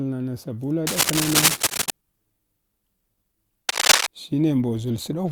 nama sabula ɗakanana shine mbozund suɗaghuvo